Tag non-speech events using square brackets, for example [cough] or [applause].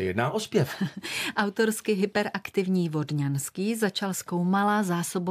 jedná o zpěv. [laughs] Autorsky hyperaktivní Vodňanský začal zkoumala zásobovat